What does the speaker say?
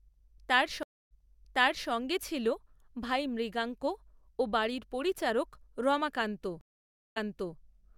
তার সঙ্গে ছিল ভাই মৃগাঙ্ক ও বাড়ির পরিচারক, রমাকান্ত